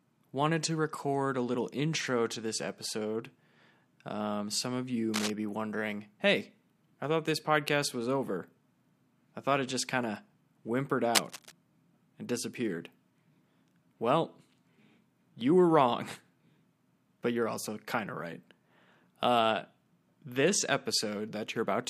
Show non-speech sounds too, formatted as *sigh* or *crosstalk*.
Wanted to record a little intro to this episode. Um, some of you may be wondering hey, I thought this podcast was over. I thought it just kind of whimpered out and disappeared. Well, you were wrong, *laughs* but you're also kind of right. Uh, this episode that you're about